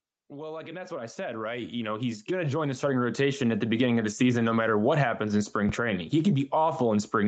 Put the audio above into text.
Well, like, and that's what I said, right? You know, he's going to join the starting rotation at the beginning of the season, no matter what happens in spring training. He could be awful in spring